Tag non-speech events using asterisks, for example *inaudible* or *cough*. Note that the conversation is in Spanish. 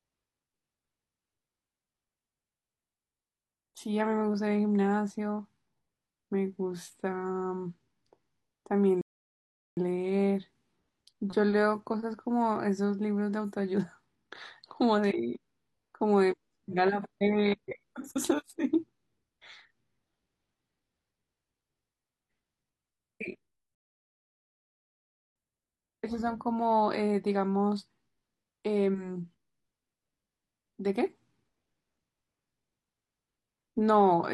Sí, a mí me gusta ir al gimnasio, me gusta mm, también leer. Yo leo cosas como esos libros de autoayuda, *laughs* como de como de mira la fe, *laughs* cosas así. Sí. Esos son como, eh, digamos, em, ¿de qué? No,